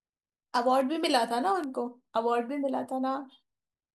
award भी मिला था ना उनको अवार्ड भी मिला था ना